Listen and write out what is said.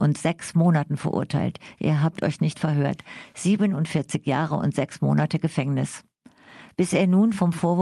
und sechs Monaten verurteilt. Ihr habt euch nicht verhört. 47 Jahre und sechs Monate Gefängnis. Bis er nun vom Vorwurf